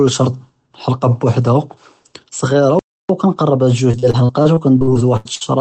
שרט חַלְקָה בּוחדהא צע'ירה וכּנקרבהא בּזוּז דאלחלקאת, וכּנדוּז וחד אלשראט